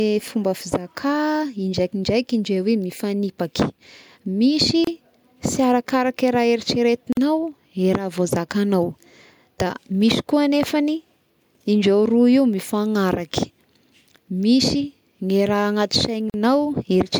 fomba fizakà indraikindraiky indreo igny mifagnipaky, misy sy arakaraka raha eritreretignao i raha voazakagnao, da misy koa agnefany indreo roy io mifagnaraky misy ny raha agnaty saigninao